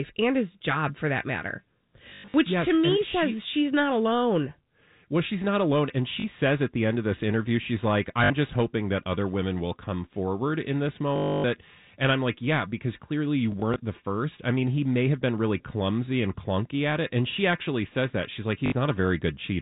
and his job for that matter. Which yes, to me she- says she's not alone. Well, she's not alone. And she says at the end of this interview, she's like, I'm just hoping that other women will come forward in this moment. That, and I'm like, yeah, because clearly you weren't the first. I mean, he may have been really clumsy and clunky at it. And she actually says that. She's like, he's not a very good cheater